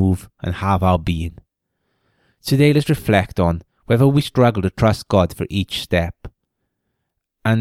move and have our being. Today, let's reflect on whether we struggle to trust God for each step and